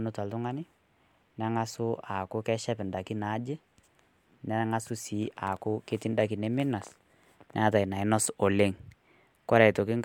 kenutaa ltung'ani neng'asuu aaku keshep ndakii najii, neng'asuu sii aaku ketii ndakii nemeinos naatai nainos oleng' kore otoki